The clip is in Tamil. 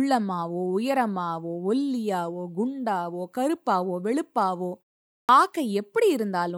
குள்ளமாவோ உயரமாவோ ஒல்லியாவோ குண்டாவோ கருப்பாவோ வெளுப்பாவோ பார்க்க எப்படி இருந்தாலும்